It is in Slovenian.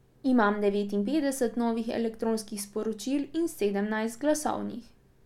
Imam devetinpetdeset novih elektronskih sporočil in sedemnajst glasovnih.